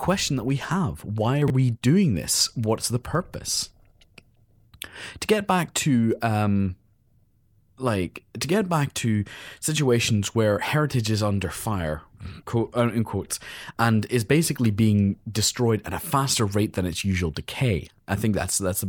question that we have. Why are we doing this? What's the purpose? To get back to um, like to get back to situations where heritage is under fire quote uh, in quotes and is basically being destroyed at a faster rate than its usual decay i think that's that's a